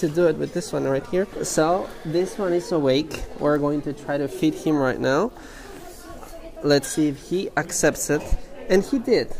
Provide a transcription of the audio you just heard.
to do it with this one right here. So this one is awake, we're going to try to feed him right now Let's see if he accepts it. And he did.